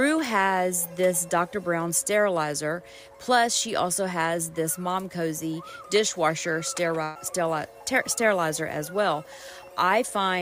has this Dr. Brown sterilizer, plus, she also has this Momcozy dishwasher ter- sterilizer as well. I find